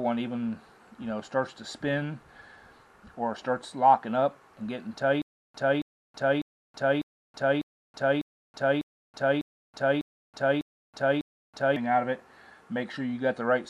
one even you know starts to spin or starts locking up and getting tight. everything out of it, make sure you got the right